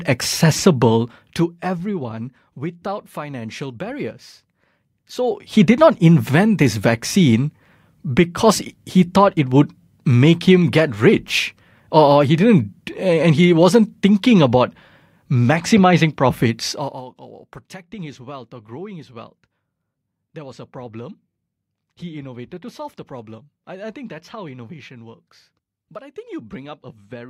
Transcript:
accessible to everyone without financial barriers. So he did not invent this vaccine because he thought it would make him get rich. Or he didn't, and he wasn't thinking about maximizing profits or, or, or protecting his wealth or growing his wealth. There was a problem he innovated to solve the problem. I, I think that's how innovation works. But I think you bring up a very